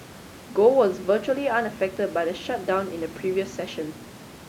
gold was virtually unaffected by the shutdown in the previous session